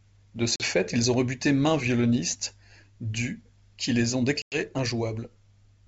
De ce fait, ils ont rebuté maints violonistes du qui les ont déclarés injouables.